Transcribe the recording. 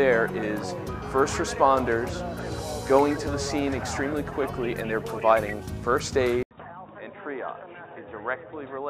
there is first responders going to the scene extremely quickly and they're providing first aid and triage. It directly